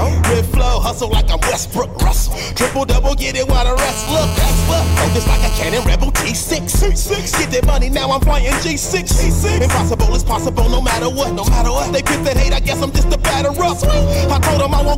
Red flow, hustle like I'm Westbrook Russell. Triple double, get it while the rest look. That's what focus like a Canon rebel T6. T6. Get that money, now I'm flying G6. G6. Impossible is possible no matter what. No matter what. They pick that hate, I guess I'm just a batter up. Sweet. I told them I won't